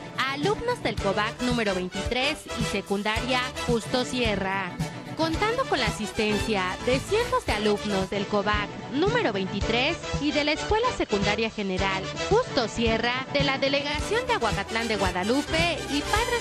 a alumnos del COVAC número 23 y secundaria Justo Sierra contando con la asistencia de cientos de alumnos del COVAC número 23 y de la Escuela Secundaria General Justo Sierra de la Delegación de Aguacatlán de Guadalupe y padres